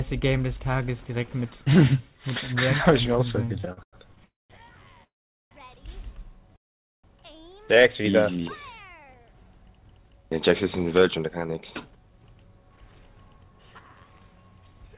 Game des Tages direkt mit. mit Habe ich mir auch schon gedacht. Jax wieder. Ja, Jax ist in ein Virgin, der kann nichts.